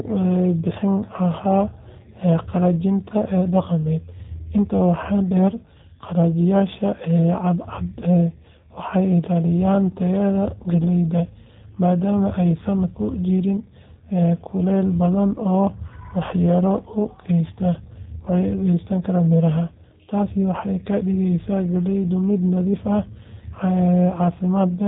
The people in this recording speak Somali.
bixin lahaa qalajinta dhaqameed. Intaa waxaa dheer, qalajiyayaasha cadceedda waxay ilaalinayaan tayada galleyda, maadaama aysan ku jirin kulayl daran oo waxyeello u geysan kara miraha. Taasi waxay ka dhigeysaa galleyda mid nadiif ah, caafimaad